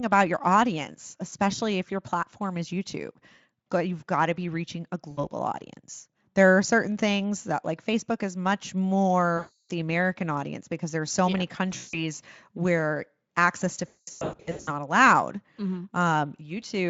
about your audience, especially if your platform is YouTube, you've got to be reaching a global audience. There are certain things that, like Facebook, is much more the American audience because there are so yeah. many countries where access to Facebook is not allowed. Mm-hmm. Um, YouTube